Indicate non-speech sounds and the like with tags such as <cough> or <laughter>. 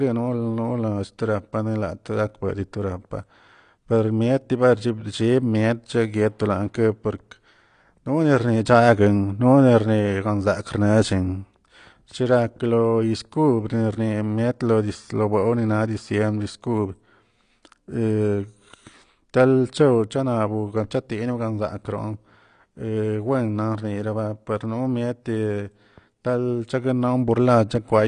re nol nolan trapanela trap li trapa per miet chibalachich yibmiet chagui tolankə pporkə none nirchaguen nonergui narknechin chiraklo yiz kob nermiech tlobew tlonis na yiz kobi <hesitation> talchow chanob ganchetino galzakə wenna rnariba arno mieti chagalon burlad kwayon